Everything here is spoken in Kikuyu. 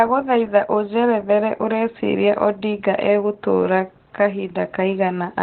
ndagũthaĩtha ũjerethere ũreciria odinga e gũtura kahĩnda kaigana